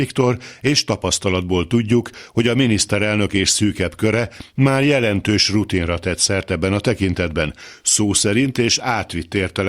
Viktor, és tapasztalatból tudjuk, hogy a miniszterelnök és szűkebb köre már jelentős rutinra tett szert ebben a tekintetben, szó szerint és átvitt értelemben